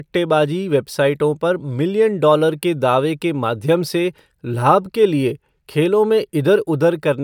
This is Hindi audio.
सट्टेबाजी वेबसाइटों पर मिलियन डॉलर के दावे के माध्यम से लाभ के लिए खेलों में इधर उधर करने